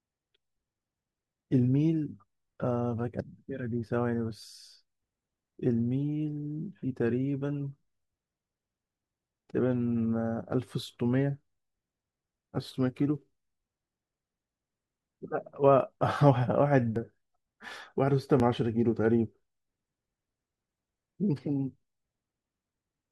الميل آه فاكر الأخيرة دي ثواني بس الميل في تقريبا تقريبا آه، ألف وستمية ألف وستمية كيلو لا و- واحد واحد وستة من عشرة كيلو تقريبا